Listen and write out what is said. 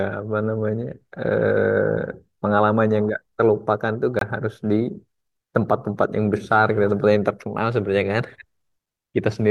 apa namanya eh, pengalaman yang nggak terlupakan tuh gak harus di tempat-tempat yang besar, gitu, tempat yang terkenal sebenarnya kan. Kita sendiri